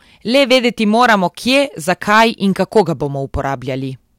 le vedeti moramo, kje, za kaj in kako ga bomo uporabljali.